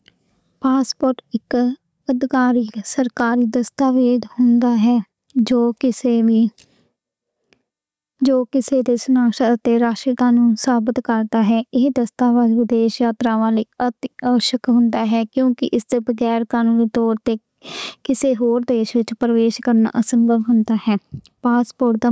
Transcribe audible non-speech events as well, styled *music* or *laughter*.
پاسپورٹ اک ادھکارک سرکاری دستاویز ہوندا ہے۔ جو کسی وی *hesitation* جو کسی دی شناخت اتے راشٹریتا نوں ثابت کردا ہے۔ ایہ دستاویز ودیشی یاترا لئی آوشک ہوندا ہے۔ کیونکہ اس دے بغیر قانونی طور تے کسی ہور دیش وچ پرویس کرنا اسنبھو ہوندا ہے۔ پاسپورٹ دا